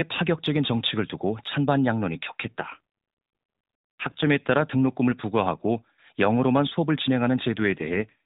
파격적인 정책을 두고 찬반 양론이 격했다. 학점에 따라 등록금을 부과하고 영어로만 수업을 진행하는 제도에 대해